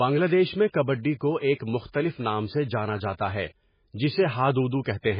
بنگلہ دیش میں کبڈی کو ایک مختلف نام سے جانا جاتا ہے جسے 'ہا دو دو' کہتے